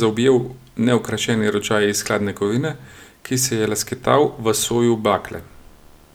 zaobjel neokrašeni ročaj iz hladne kovine, ki se je lesketal v soju bakle.